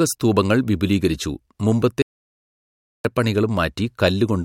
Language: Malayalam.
സ്തൂപങ്ങൾ വിപുലീകരിച്ചു, മുമ്പത്തെ മരപ്പണികളും മാറ്റി കല്ലുകൊണ്ട്